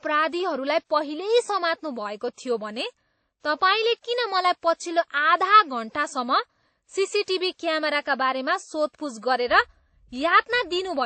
अपराधीहरूलाई पहिल्यै समात्नुभएको थियो भने तपाईँले किन मलाई पछिल्लो आधा घन्टासम्म सिसिटिभी क्यामेराका बारेमा सोधपुछ गरेर यातना दिनुभयो,